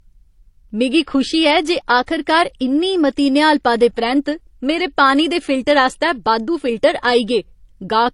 मिगी खुशी ऐ जे आखरकार इन्नी मती निहालपा दे परैंत्त मेरे पानी दे फिल्टर आस्तै बाद्धू फिल्टर आई गे। गाह्क